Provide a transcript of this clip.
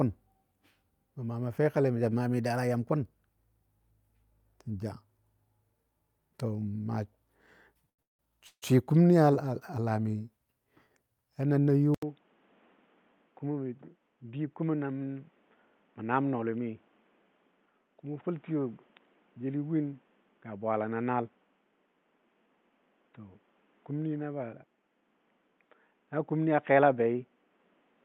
mə maa maa fekali mə ja maa mi dala yamkun ja. To maa swɨ kumni alaa mi. Sannan na yo kumo mə di Mə naam nɔɔlimi kumo fʊltiyo jeli win ga bwaala na naal, to na kumni a kela bei